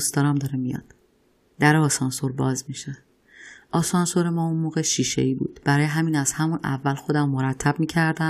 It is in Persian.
دوست دارم داره میاد در آسانسور باز میشه آسانسور ما اون موقع شیشه ای بود برای همین از همون اول خودم مرتب میکردم